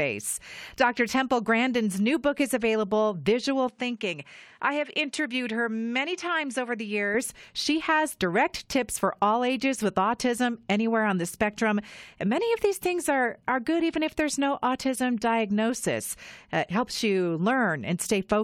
space. Dr. Temple Grandin's new book is available, Visual Thinking. I have interviewed her many times over the years. She has direct tips for all ages with autism, anywhere on the spectrum. And many of these things are, are good even if there's no autism diagnosis. Uh, it helps you learn and stay